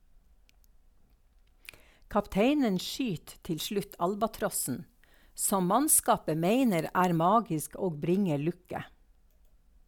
Kapteinen skyt til slutt albatrossen, som mannskapet meiner er magisk og bringer lukke.